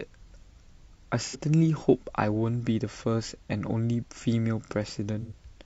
that I certainly hope I won't be the first and only female president